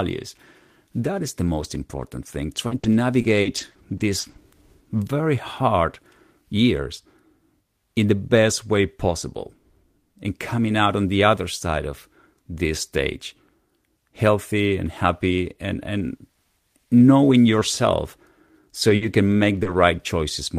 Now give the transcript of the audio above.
values. That is the most important thing. Trying to navigate these very hard years in the best way possible and coming out on the other side of this stage healthy and happy and, and knowing yourself so you can make the right choices